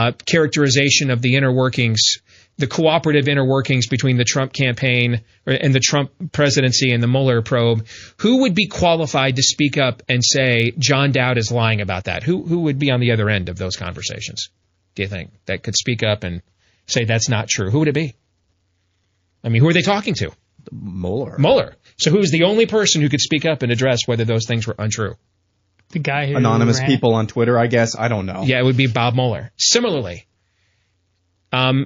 characterization of the inner workings, the cooperative inner workings between the Trump campaign and the Trump presidency and the Mueller probe, who would be qualified to speak up and say John Dowd is lying about that? Who who would be on the other end of those conversations? Do you think that could speak up and say that's not true? Who would it be? I mean, who are they talking to? Mueller. Mueller. So who is the only person who could speak up and address whether those things were untrue? the guy who anonymous ran. people on Twitter, I guess. I don't know. Yeah, it would be Bob Mueller. Similarly, um,